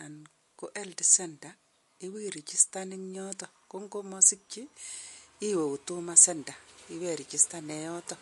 ko health center ibirijistan en yotok. Ko ngomosikchi iwe huduma centre iwe irijistane yotok.